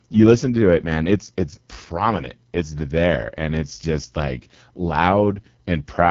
you listen to it, man. It's it's prominent. It's there, and it's just like loud and proud,